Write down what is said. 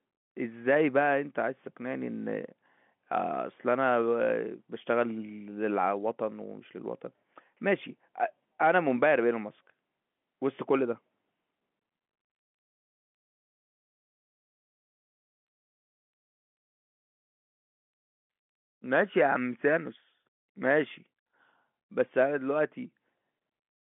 ازاي بقى انت عايز تقنعني ان آه، اصل انا ب- بشتغل للوطن ومش للوطن ماشي أ- انا منبهر بايلون ماسك وسط كل ده ماشي يا عم سانوس ماشي بس انا دلوقتي